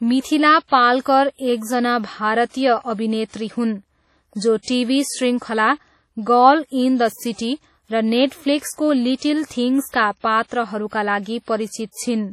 मिथिला पालकर एकजना भारतीय अभिनेत्री हुन् जो टिभी शृङ्खला गर्ल इन द सिटी र नेटफ्लिक्सको लिटिल थिङ्ग्सका पात्रहरूका लागि परिचित छिन्।